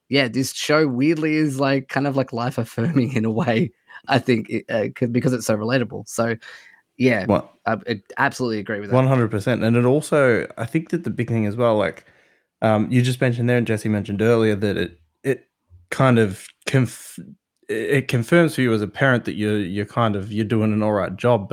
yeah this show weirdly is like kind of like life affirming in a way i think it, uh, because it's so relatable so yeah, what? I, absolutely agree with that. One hundred percent. And it also, I think that the big thing as well, like um, you just mentioned there, and Jesse mentioned earlier that it it kind of conf- it confirms for you as a parent that you're you're kind of you're doing an all right job.